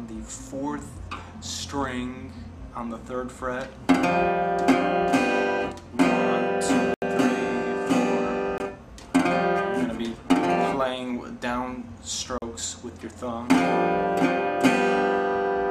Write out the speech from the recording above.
the fourth string on the third fret. two, three, four. You're going to be playing down strokes with your thumb. So